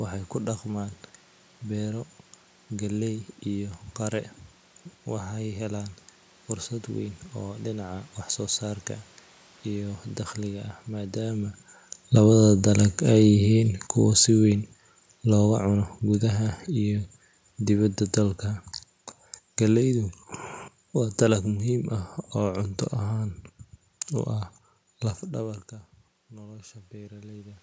ku dhaqma beero galleyda iyo qare waxay helaan fursad weyn oo dhinaca wax-soosaarka iyo dakhliga ah maadaama labada dalagba ay yihiin kuwo si weyn looga cuno gudaha iyo dibadda dalka. Galleyda waa dalag muhiim ah oo cunto ahaan u ah laf-dhabarka nolosha beeraleyda,